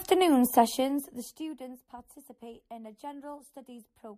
afternoon session, the students participate in a general studies